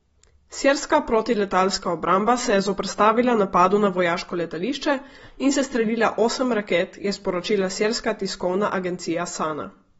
Sirska protiletalska obramba se je zoperstavila napadu na vojaško letališče in sestrelila osem raket, je sporočila sirska tiskovna agencija Sana.